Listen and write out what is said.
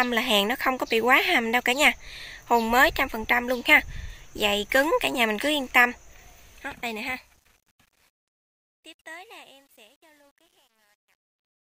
tâm là hàng nó không có bị quá hầm đâu cả nhà hùng mới trăm phần trăm luôn ha dày cứng cả nhà mình cứ yên tâm đó, đây nè ha tiếp tới là em sẽ giao lưu cái hàng ờ, chậu 2 nha